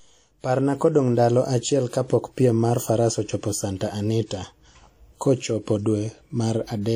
Parna kodong' ndalo achiel kapok piem mar Faras ochopo Santa Anita kochopo dwe mar adek